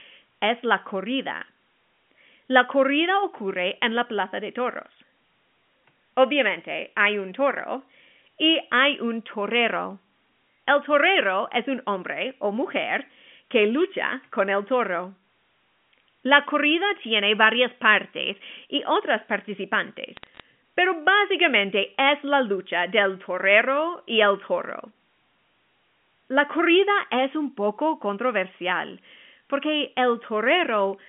es la corrida. La corrida ocurre en la plaza de toros. Obviamente hay un toro y hay un torero. El torero es un hombre o mujer que lucha con el toro. La corrida tiene varias partes y otras participantes, pero básicamente es la lucha del torero y el toro. La corrida es un poco controversial, porque el torero